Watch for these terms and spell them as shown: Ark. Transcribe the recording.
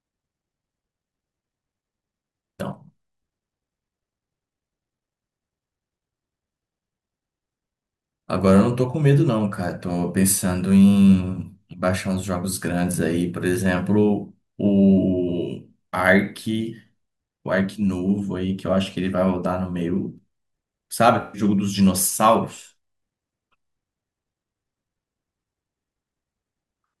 Então, agora eu não tô com medo não, cara. Tô pensando em, em baixar uns jogos grandes aí. Por exemplo, o Ark, o Ark novo aí, que eu acho que ele vai rodar no meio... Sabe jogo dos dinossauros?